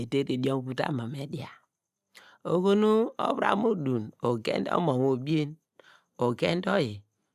eder idiom vutam yor me dia, oho ovuram odun, ugen de omo wor obieny, ugende oyi